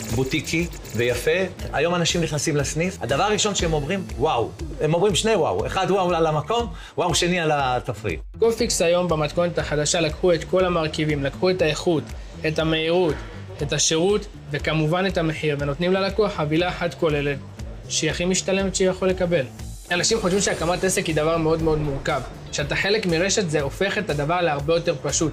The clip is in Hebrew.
בוטיקי ויפה. היום אנשים נכנסים לסניף, הדבר הראשון שהם אומרים, וואו. הם אומרים שני וואו, אחד וואו על המקום, וואו שני על התפריט. גופיקס היום במתכונת החדשה לקחו את כל המרכיבים, לקחו את האיכות, את המהירות, את השירות וכמובן את המחיר, ונותנים ללקוח חבילה אחת כוללת, שהיא הכי משתלמת שהיא יכול לקבל. אנשים חושבים שהקמת עסק היא דבר מאוד מאוד מורכב. כשאתה חלק מרשת זה הופך את הדבר להרבה יותר פשוט.